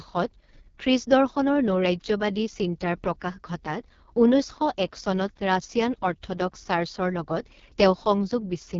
খ্ৰীষ্ট দৰ্শনৰ নৈৰাজ্যবাদী চিন্তাৰ প্ৰকাশ ঘটাত ঊনৈছ শ এক চনত ৰাছিয়ান অৰ্থডক্স চাৰ্চৰ লগত তেওঁ সংযোগ বিচ্ছিন্ন